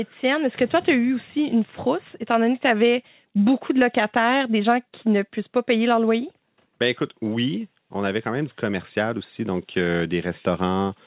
Étienne, est-ce que toi, tu as eu aussi une frousse, étant donné que tu avais beaucoup de locataires, des gens qui ne puissent pas payer leur loyer? Ben écoute, oui. On avait quand même du commercial aussi, donc euh, des restaurants,